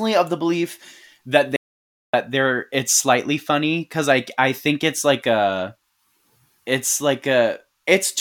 of the belief that that they're it's slightly funny because I I think it's like a it's like a it's